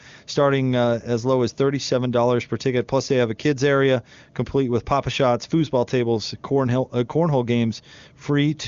starting uh, as low as $37 per ticket. Plus, they have a kids' area complete with Pop-A-Shots, foosball tables, cornhole, uh, cornhole games, free